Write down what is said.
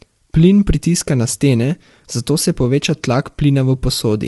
Plin pritiska na stene, zato se poveča tlak plina v posodi.